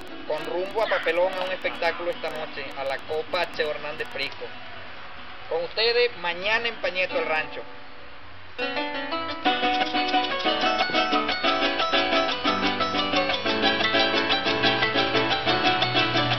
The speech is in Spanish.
con rumbo a Papelón a un espectáculo esta noche, a la Copa Che Hernández Prisco Con ustedes mañana en Pañeto el Rancho.